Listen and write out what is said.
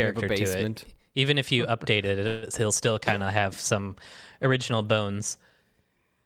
character a to it. Even if you update it, it'll still kind of have some original bones.